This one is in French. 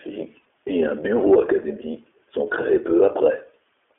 scientifique et un bureau académique sont créés peu après.